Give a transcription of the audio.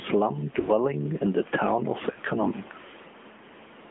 slum dwelling in the town of economics.